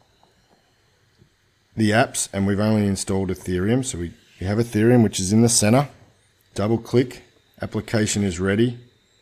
the apps, and we've only installed Ethereum. So we, we have Ethereum, which is in the center. Double click, application is ready.